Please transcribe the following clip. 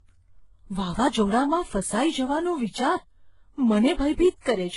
વાવાઝોડામાં ફસાઈ જવાનો વિચાર મને ભયભીત કરે